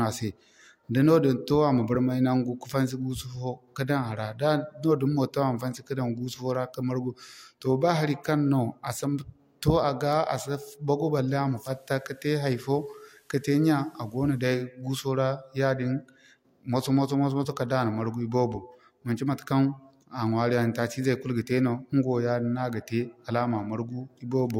a se. Da noodin to, a ma barmay nangu ka fansi guusu fo ka dan a ra da noodin mo too a ma fansi ka dan guusu fo ra ka margu. Toh ba hari kan no a si to a ga, a si bagu balle a ma fatta ka te hay'fo, ka te ɲya, a goono day guuso ra yaadin moso-moso moso-moso kaldai a na margu iboboo. Manci matekaŋ a ŋwaari hã taaci zey kul ga te no inga wo yaadin na ga te kala a ma margu iboobo